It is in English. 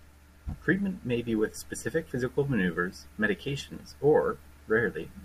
Treatment may be with specific physical maneuvers, medications, or, rarely,